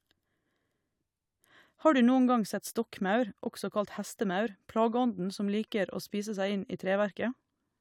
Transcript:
Har du noen gang sett stokkmaur, også kalt hestemaur, plageånden som liker å spise seg inn i treverket?